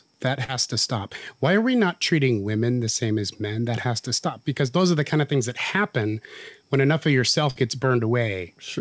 That has to stop. Why are we not treating women the same as men? That has to stop." Because those are the kind of things that happen when enough of yourself gets burned away, sure.